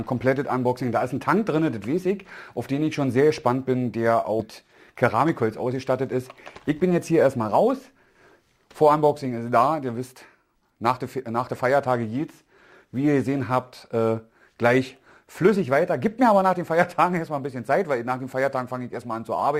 ein komplettes Unboxing. Da ist ein Tank drin, das weiß ich, auf den ich schon sehr gespannt bin, der auch mit Keramikholz ausgestattet ist. Ich bin jetzt hier erstmal raus. Vor-Unboxing ist da. Ihr wisst, nach der, nach der Feiertage geht's. Wie ihr gesehen habt, äh, gleich flüssig weiter. Gib mir aber nach den Feiertagen erstmal ein bisschen Zeit, weil nach den Feiertagen fange ich erstmal an zu arbeiten.